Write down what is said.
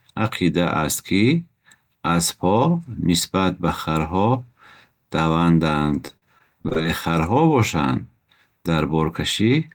ақида аст, ки аспҳо нисбат ба харҳо даванданд. вале харҳо бошанд дар боркашӣ